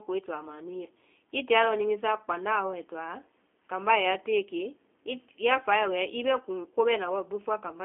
ko i to a ma anu ye. I tia lɔɔ nimisá kpandá lɔ wa ai toa kambá ai ya tée kee, ya fáae wɛ i bee kuŋ koo ko fɔa kambá